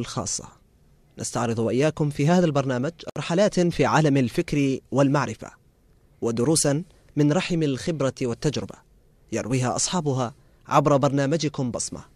الخاصة نستعرض وإياكم في هذا البرنامج رحلات في عالم الفكر والمعرفة ودروسا من رحم الخبرة والتجربة يرويها أصحابها عبر برنامجكم بصمة